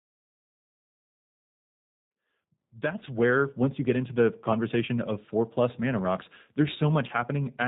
even mentioning the Crypt Ghast and the Nirkana Revenant, like that's where once you get into the conversation of four plus mana rocks, there's so much happening